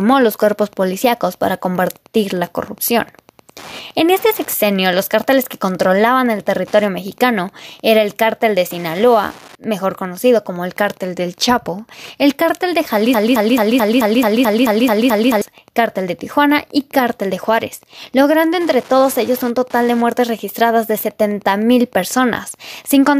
los cuerpos policíacos para combatir la corrupción. En este sexenio, los cárteles que controlaban el territorio mexicano era el cártel de Sinaloa, mejor conocido como el cártel del Chapo, el cártel de Jalisco cártel de Tijuana y cártel de Juárez, logrando entre todos ellos un total de muertes registradas de 70.000 personas, sin